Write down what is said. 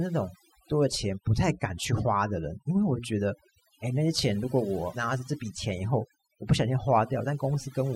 那种多了钱不太敢去花的人，因为我觉得，哎，那些钱如果我拿着这笔钱以后，我不小心花掉，但公司跟